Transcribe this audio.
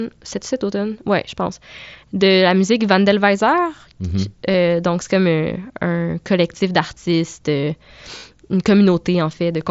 c'est cet automne ouais je pense de la musique Van mm-hmm. donc c'est comme un collectif d'artistes une communauté, en fait, de